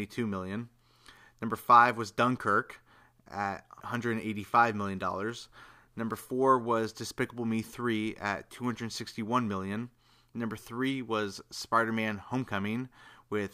million. Number five was Dunkirk at 185 million dollars. Number four was Despicable Me 3 at 261 million. million. Number three was Spider Man Homecoming with